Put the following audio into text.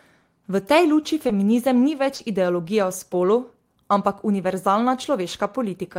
V tej luči feminizem ni več ideologija o spolu, ampak univerzalna človeška politika.